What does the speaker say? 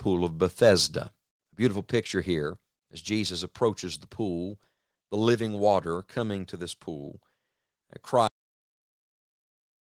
pool of Bethesda. A beautiful picture here as Jesus approaches the pool, the living water coming to this pool. Christ where